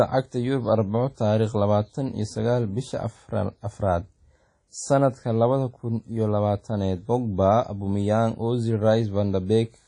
cagta Yurub Arbaco tariq labatan iyo sagal bisha afrad sanadka labada kun iyo labatanad Pogba, Aubameyang, Ozil, Rice, Van de Beek,